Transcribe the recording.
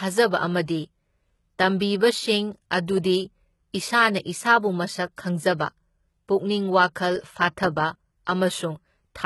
ꯊꯥꯖꯕ ꯑꯃꯗꯤ ꯇꯝꯕꯤꯕꯁꯤꯡ ꯑꯗꯨꯗꯤ ꯏꯁꯥꯅ ꯏꯁꯥꯕꯨ ꯃꯁꯛ ꯈꯪꯖꯕ, ꯄꯨꯛꯅꯤꯡ ꯋꯥꯈꯜ ꯐꯥꯊꯕ ꯑꯃꯁꯨꯡ